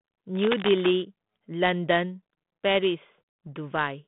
New Delhi, London, Paris, Dubai.